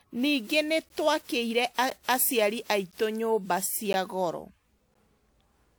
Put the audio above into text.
Ningĩ nĩ tũakĩire aciari aitũ nyũmba cia goro.